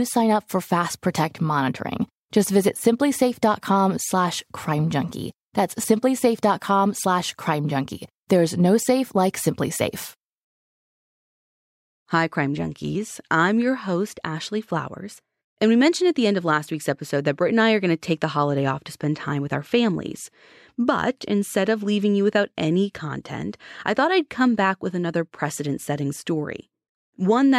sign up for Fast Protect monitoring. Just visit simplisafe.com slash crime junkie. That's simplisafe.com slash crime junkie. There's no safe like SimpliSafe. Hi, crime junkies. I'm your host, Ashley Flowers. And we mentioned at the end of last week's episode that Britt and I are going to take the holiday off to spend time with our families. But instead of leaving you without any content, I thought I'd come back with another precedent setting story. One